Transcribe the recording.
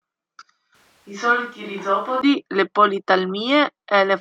I soliti rizopodi, le polithalmie, e le